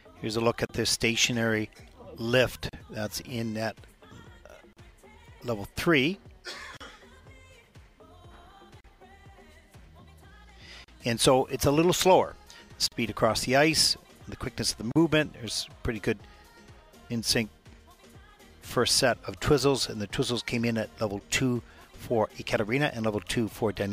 Here's a look at their stationary lift that's in that uh, level three. And so it's a little slower. Speed across the ice, the quickness of the movement, there's pretty good in sync first set of Twizzles, and the Twizzles came in at level 2 for Ekaterina and level 2 for